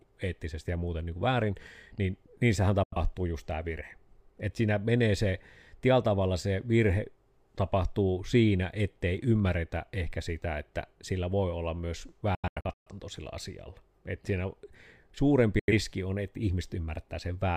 eettisesti ja muuten niin kuin väärin, niin sehän tapahtuu just tämä virhe. Et siinä menee se, tial tavalla se virhe tapahtuu siinä, ettei ymmärretä ehkä sitä, että sillä voi olla myös väärä katsanto sillä asialla. Et siinä suurempi riski on, että ihmiset ymmärtää sen